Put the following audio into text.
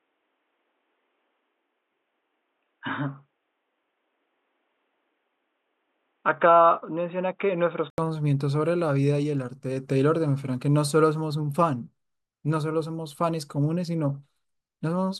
Acá menciona que nuestros conocimientos sobre la vida y el arte de Taylor demuestran que no solo somos un fan, no solo somos fans comunes, sino no somos